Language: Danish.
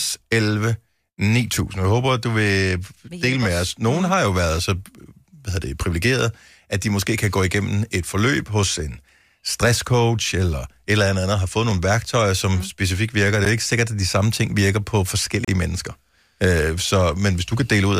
11, 9000. Jeg håber, du vil dele med os. Nogen mm. har jo været så hvad hedder det, privilegeret, at de måske kan gå igennem et forløb hos en stresscoach eller et eller andet, har fået nogle værktøjer, som mm. specifikt virker. Det er ikke sikkert, at de samme ting virker på forskellige mennesker. Øh, så, men hvis du kan dele ud